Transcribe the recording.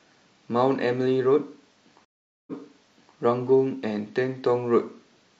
Mount Emily Road Ranggung and Teng Tong Road